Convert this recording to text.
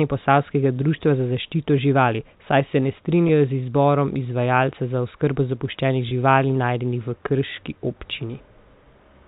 posavskega društva za zaščito živali, saj se ne strinjajo z izborom izvajalca za oskrbo zapuščenih živali najdenih v krški občini.